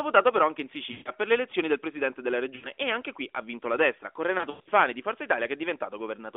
votato però anche in Sicilia per le elezioni del Presidente della Regione e anche qui ha vinto la destra, con Renato Schifani di Forza Italia che è diventato governatore.